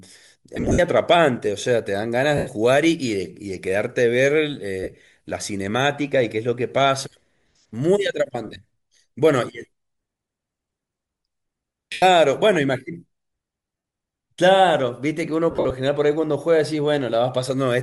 es muy atrapante, o sea, te dan ganas jugar y, y de, y de quedarte a ver eh, la cinemática y qué es lo que pasa. Muy atrapante. Bueno, Claro, bueno, imagínate, claro, viste que uno por lo general por ahí cuando juega decís, bueno, la vas pasando, no,